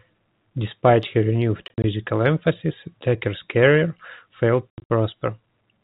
Despite her renewed musical emphasis, Deckers' career failed to prosper.